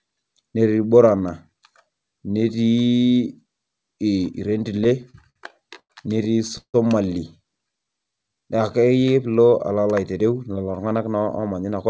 neii ilborana, irentile, isomali,